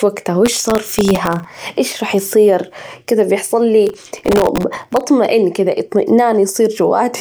وجتها وش صار فيها؟ إيش راح يصير؟ كده بيحصل لي إنه بطمئن، كذا اطمئنان يصير جواتي،